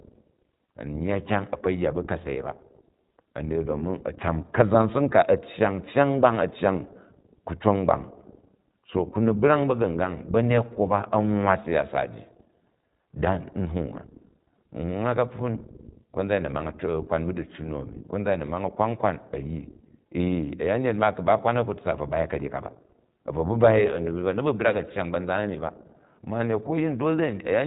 a̱n yya kgang a̱ kpo yya bu kasei ba, domi a̱ can kalan son ka, a̱ cyang cyang gkang ansham, ku cong gbang so ku ni biang ba̱gu̱n gay ba̱nekwo ba, a̱ nwwa siyasa ji tha nhung a. Nhung a ka̱pfun konlan a̱yi a ma kwan kwan a̱ ryi ee. A̱yanyet ma ku ba kwan a ku tssa, a̱bvo bai ka̱nji ka ka, abvo ba bai, a̱ bvo ni babrak a̱ cyang ba̱i zai a̱mi ba. Ma̱ a̱mekwo ayin dole a̱yanyet